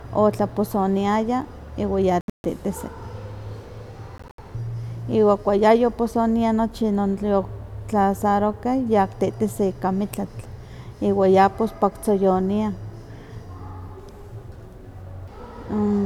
otlaposoniaya iwa ya tlatihtisi. Iwa kuak yayoposonia yon nochi tlasarohkeh, ya kitihtisi ika metlatl, iwa ya paompa kitzoyoniah.